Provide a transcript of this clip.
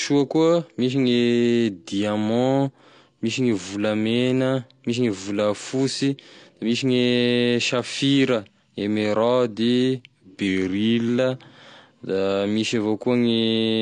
koa misy gne diamand, misy gne volamena, misy volafosy, misy gne safira, emeraudy, beryl, da misy avao koa gne